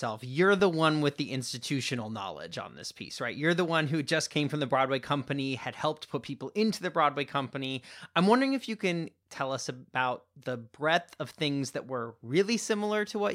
himself, you're the one with the institutional knowledge on this piece, right? You're the one who just came from the Broadway company, had helped put people into the Broadway company. I'm wondering if you can tell us about the breadth of things that were really similar to what